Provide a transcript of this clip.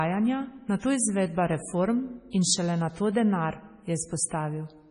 pogajanja, nato izvedba reform in šele nato denar, je izpostavil.